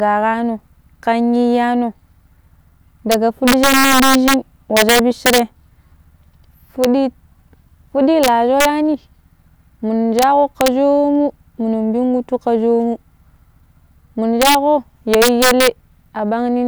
gaƙano kan iyano daga fuɗi shinna ɗiji kwaja piccire fuɗi fuɗi la sholani munu shaƙo ka shomu munun pinkuttu ka shomu munu shaƙo ya ju ƙale a ɗang non